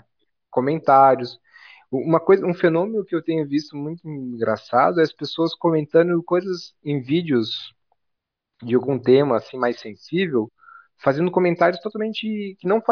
comentários. Uma coisa, um fenômeno que eu tenho visto muito engraçado é as pessoas comentando coisas em vídeos de algum tema, assim, mais sensível, fazendo comentários totalmente que não